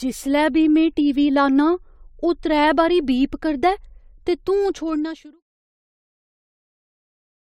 जिसलै बी में टी. वी. लान्नां, ओह् त्रै बारी बीप करदा ऐ ते धूं छोड़ना शुरू करी दिंदा ऐ। मिगी डर ऐ